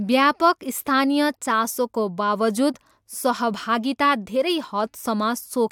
व्यापक स्थानीय चासोको बावजुद, सहभागिता धेरै हदसम्म सोखी